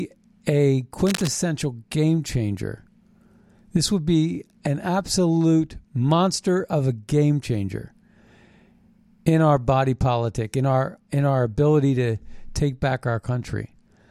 a quintessential game changer. This would be an absolute monster of a game changer in our body politic, in our in our ability to take back our country.